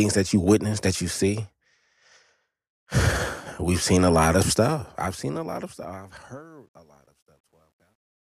things that you witness, that you see. We've seen a lot of stuff. I've seen a lot of stuff. I've heard a lot of stuff. 12 Cal,